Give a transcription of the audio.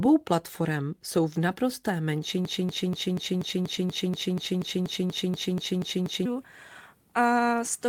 platform jsou v naprosté menšině mužů a z toho